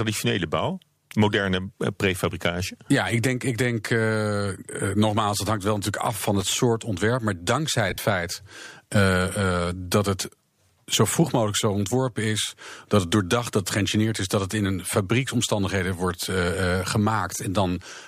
traditionele bouw? moderne eh, prefabricage? Ja, ik denk, ik denk uh, nogmaals, dat hangt wel natuurlijk af van het soort ontwerp. Maar dankzij het feit dat het zo vroeg mogelijk zo ontworpen is, dat het doordacht, dat het geïngineerd is, dat het in een fabrieksomstandigheden wordt gemaakt en dan